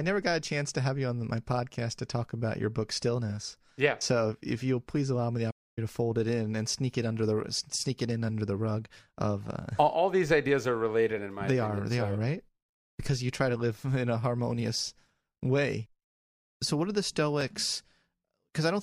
never got a chance to have you on my podcast to talk about your book Stillness. Yeah. So if you'll please allow me the opportunity to fold it in and sneak it under the sneak it in under the rug of uh, all, all, these ideas are related in my they opinion, are they so. are right because you try to live in a harmonious way. So what do the Stoics because I don't